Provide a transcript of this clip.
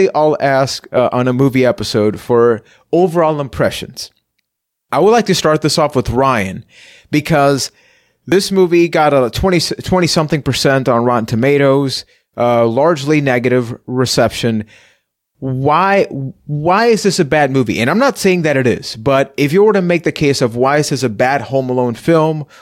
I'll ask uh, on a movie episode for overall impressions. I would like to start this off with Ryan because this movie got a 20, something percent on Rotten Tomatoes, uh, largely negative reception. Why why is this a bad movie? And I'm not saying that it is, but if you were to make the case of why is this a bad Home Alone film